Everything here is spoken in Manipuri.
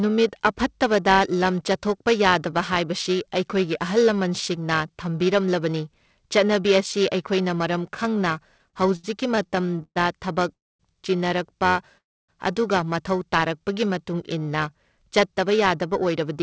ꯅꯨꯃꯤꯠ ꯑꯐꯠꯇꯕꯗ ꯂꯝ ꯆꯠꯊꯣꯛꯄ ꯌꯥꯗꯕ ꯍꯥꯢꯕꯁꯤ ꯑꯩꯈꯣꯢꯒꯤ ꯑꯍꯜ ꯂꯃꯟꯁꯤꯡꯅ ꯊꯝꯕꯤꯔꯝꯂꯕꯅꯤ ꯆꯠꯅꯕꯤ ꯑꯁꯤ ꯑꯩꯈꯣꯢꯅ ꯃꯔꯝ ꯈꯪꯅ ꯍꯧꯖꯤꯛꯀꯤ ꯃꯇꯝꯗ ꯊꯕꯛ ꯆꯤꯟꯅꯔꯛꯄ ꯑꯗꯨꯒ ꯃꯊꯧ ꯇꯥꯔꯛꯄꯒꯤ ꯃꯇꯨꯡ ꯢꯟꯅ ꯆꯠꯇꯕ ꯌꯥꯗꯕ ꯑꯣꯢꯔꯕꯗꯤ